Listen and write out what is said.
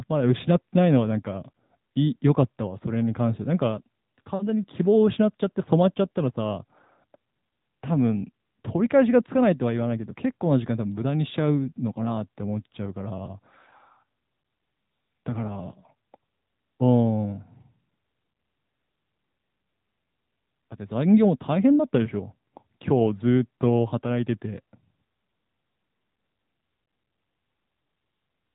まだ失ってないのはなんか、いい、良かったわ、それに関して。なんか、完全に希望を失っちゃって染まっちゃったらさ、多分、取り返しがつかないとは言わないけど、結構な時間多分無駄にしちゃうのかなって思っちゃうから、だから、うん。だって残業も大変だったでしょ。今日ずっと働いてて。